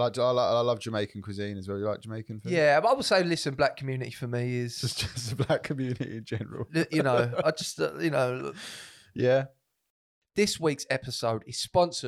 like, I like, I love Jamaican cuisine as well. You like Jamaican food? Yeah, but I would say, listen, black community for me is just, just the black community in general. you know, I just uh, you know, yeah. This week's episode is sponsored